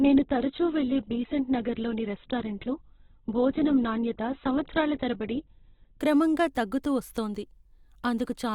నేను తరచూ వెళ్ళే బీసెంట్ నగర్లోని రెస్టారెంట్లో భోజనం నాణ్యత సంవత్సరాల తరబడి క్రమంగా తగ్గుతూ వొస్తోంది. అందుకు